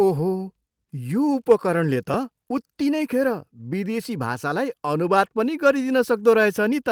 ओहो! यो उपकरणले त उत्तिनै खेर विदेशी भाषालाई अनुवाद पनि गरिदिन सक्दो रहेछ नि